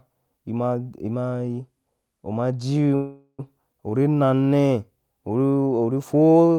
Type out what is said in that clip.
i ma mai uma jiu uro nane uu̍ure fou,